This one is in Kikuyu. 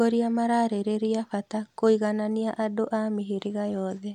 mararĩrĩria bata kũiganania andũ a mĩhĩrĩga yothe